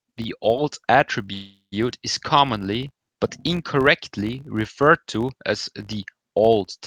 The alt attribute is commonly, but incorrectly, referred to as the "alt